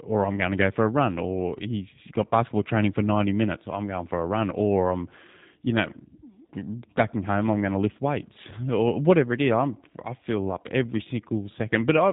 or I'm going to go for a run, or he's got basketball training for 90 minutes, so I'm going for a run, or I'm, you know, ducking home, I'm going to lift weights or whatever it is. I'm I fill up every single second, but I